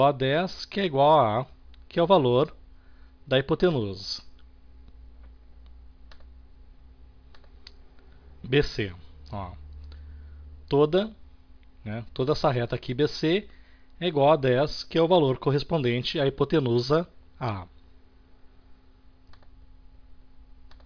a 10, que é igual a A, que é o valor da hipotenusa. BC, ó. Toda, né, toda essa reta aqui BC é igual a 10, que é o valor correspondente à hipotenusa A.